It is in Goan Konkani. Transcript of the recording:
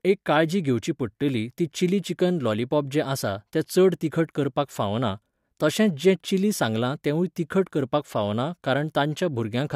एक काळजी घेवची पडटली ती चिली चिकन लॉलिपॉप जें आसा तें चड तिखट करपाक फावना, तशेंच जें चिली सांगला तेवूंय तिखट करपाक फावना कारण तांच्या भुरग्यां